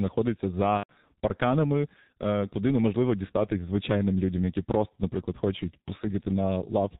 знаходяться за. Парканами, е, куди неможливо дістатись звичайним людям, які просто, наприклад, хочуть посидіти на лавці